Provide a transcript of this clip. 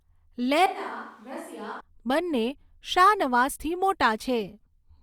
લૈલા, રસિયા, બંને શાનવાઝથી મોટા છે.